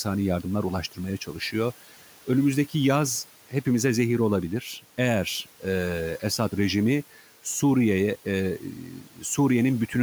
insani yardımlar ulaştırmaya çalışıyor. Önümüzdeki yaz hepimize zehir olabilir. Eğer e, Esad rejimi Suriye'ye e, Suriye'nin bütününü